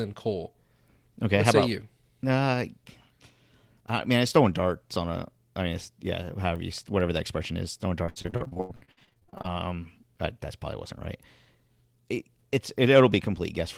Cole. Okay, how about you? Uh, I mean, it's throwing darts on a. I mean, it's, yeah, however you, whatever that expression is, throwing darts to a dartboard. Um, that, that's probably wasn't right. It, it's it, it'll be complete guess for